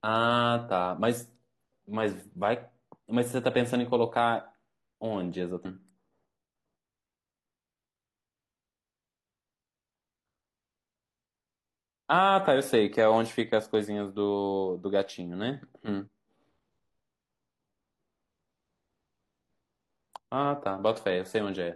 Ah, tá. Mas, mas vai. Mas você tá pensando em colocar onde exatamente? Hum. Ah, tá, eu sei, que é onde fica as coisinhas do, do gatinho, né? Hum. Ah, tá. Boto fé, eu sei onde é.